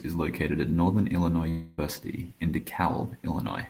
is located at Northern Illinois University in DeKalb, Illinois.